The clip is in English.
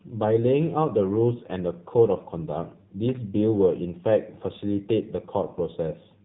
by laying out the rules and the code of conduct this Bill will in fact facilitate the court process